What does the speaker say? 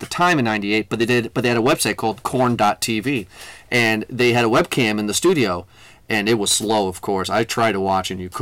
the time in 98 but they did but they had a website called corn.tv and they had a webcam in the studio and it was slow, of course. I tried to watch, and you